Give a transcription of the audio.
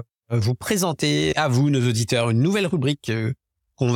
vous présenter à vous, nos auditeurs, une nouvelle rubrique qu'on va